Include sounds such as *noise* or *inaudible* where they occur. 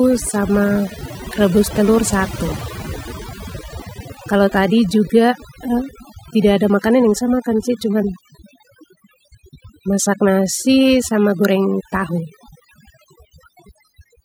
sama rebus telur satu. Kalo tadi juga *hesitation* tidada makanan yang makan sih cuman, masak nasi sama goreng tahu.